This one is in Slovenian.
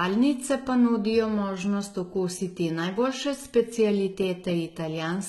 pa nudijo možnost okusiti najboljše specialitete italijanske